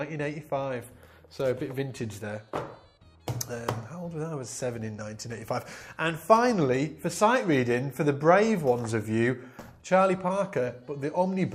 1985. So a bit vintage there. Um, how old was I? I was seven in 1985. And finally, for sight reading, for the brave ones of you, Charlie Parker, but the Omnibook